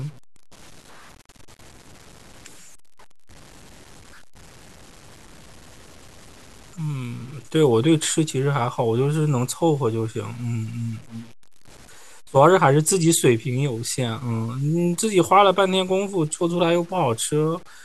嗯，对我对吃其实还好，我就是能凑合就行，嗯嗯，主要是还是自己水平有限，嗯，你自己花了半天功夫做出来又不好吃，